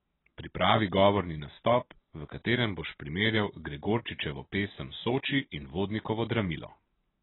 Pripravi govorni nastop, v katerem boš primerjal Gregorčičevo pesem Soči in Vodnikovo Dramilo.